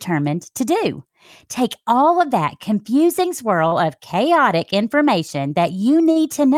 determined to do. Take all of that confusing swirl of chaotic information that you need to